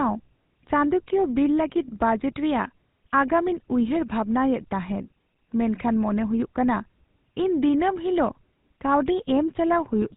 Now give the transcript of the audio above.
ᱥᱟᱶ ᱪᱟᱸᱫᱚᱠᱤᱭᱟᱹ ᱵᱤᱞ ᱞᱟᱹᱜᱤᱫ ᱵᱟᱡᱮᱴ ᱨᱮᱭᱟᱜ ᱟᱜᱟᱢ ᱤᱧ ᱩᱭᱦᱟᱹᱨᱼᱵᱷᱟᱵᱽᱱᱟ ᱮᱫ ᱛᱟᱦᱮᱸᱫ, ᱢᱮᱱᱠᱷᱟᱱ ᱢᱚᱱᱮ ᱦᱩᱭᱩᱜ ᱠᱟᱱᱟ ᱤᱧ ᱫᱤᱱᱟᱹᱢ ᱦᱤᱞᱳᱜ ᱠᱟᱹᱣᱰᱤ ᱮᱢ ᱪᱟᱞᱟᱣ ᱦᱩᱭᱩᱜ